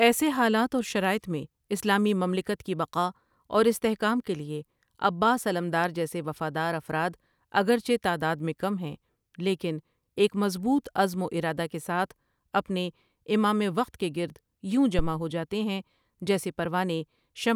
ایسے حالات اور شرائط میں اسلامی مملکت کی بقاء اور استحکام کے لیے عباس علمدار ؑجیسے وفادار افراد اگرچہ تعداد میں کم ہیں لیکن ایک مضبوط عزم و ارادہ کے ساتھ اپنے امام وقت کے گرد یوں جمع ہوجاتے ہیں جیسے پروا نے